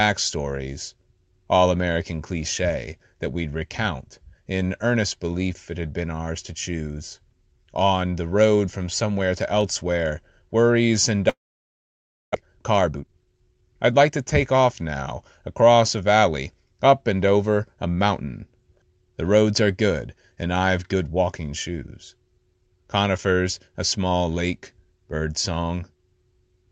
backstories, all American cliche, that we'd recount in earnest belief it had been ours to choose. On the road from somewhere to elsewhere, worries and car boot. I'd like to take off now, across a valley, up and over a mountain. The roads are good, and I've good walking shoes. Conifers, a small lake, bird song.